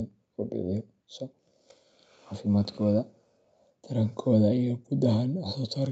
kobciso caafimaadkooda, tarankooda, iyo guud ahaan wax-soo-saarka